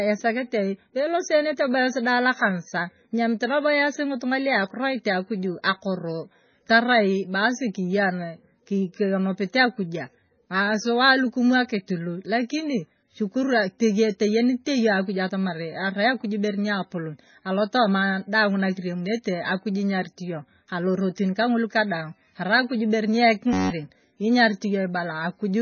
esake elosenete bo esi dai lokanisa inyemit nabo esi nabo ng’itung’a luakirot akuj akoro tarai ibasi kiya kinupit akuja aa suwa lukimwekit lakini shukuru teyenete yong’o atamari arai akuj ibere ni opolon alotoma daang nakiriemunete akuj inyarit yong alorotin kang’ulu kadaana arai akuj ibere ni eking’aren inyarit yong ibala akuju